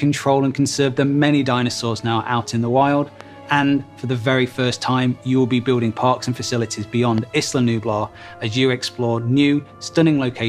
control, and conserve the many dinosaurs now out in the wild, and for the very first time, you'll be building parks and facilities beyond Isla Nublar as you explore new, stunning locations